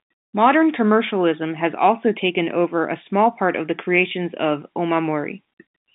Modern commercialism has also taken over a small part of the creations of "omamori".